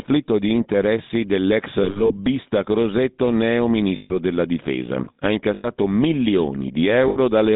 conflitto di interessi dell'ex lobbista Crosetto, neo ministro della difesa. Ha incassato milioni di euro da